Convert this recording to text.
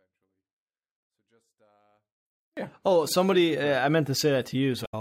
yeah. Oh, somebody uh, I meant to say that to you, so I'll